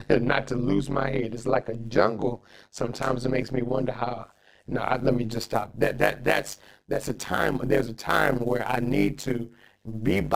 not to lose my head. It's like a jungle. Sometimes it makes me wonder how. No, I, let me just stop. That that that's that's a time. There's a time where I need to be by